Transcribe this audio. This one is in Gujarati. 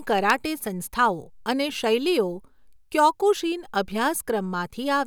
કરાટે સંસ્થાઓ અને શૈલીઓ ક્યોકુશિન અભ્યાસક્રમમાંથી